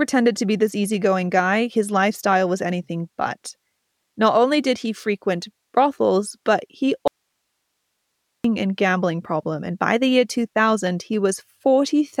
pretended to be this easygoing guy, his lifestyle was anything but. Not only did he frequent brothels, but he drinking and gambling problem, and by the year 2000, he was 40,000